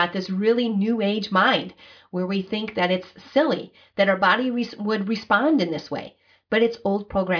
got this really new age mind where we think that it's silly that our body would respond in this way. But it's old programming.